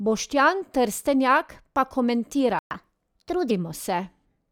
Boštjan Trstenjak pa komentira: 'Trudimo se!